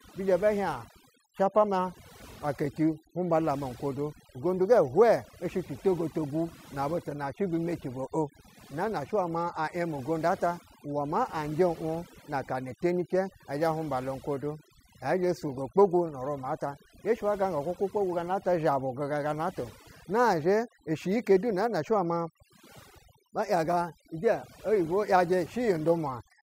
bizhe be hie a shpa aka cihu mbala ma kodo ugondu ga hwe i shɛ to go to gou nab utu na ahɛ bi meci bo o nana shɛ amɛ yondu ata uwe maa anjɛ u na aka a teni cenɛ zha humbala ko do ɛ zhe sugo kpogunnu rumɛ ata bieri shi ba gagatappogu kwahwa gana ta zabu aka gana to nazhe i shɛ iyi elu nana she we maa bay aga ije oyibo yajɛ